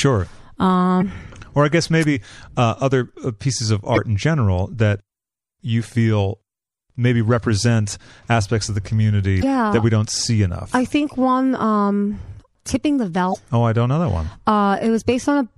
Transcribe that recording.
Sure. Um, or I guess maybe uh, other uh, pieces of art in general that you feel maybe represent aspects of the community yeah. that we don't see enough. I think one um, tipping the velvet. Oh, I don't know that one. Uh, it was based on a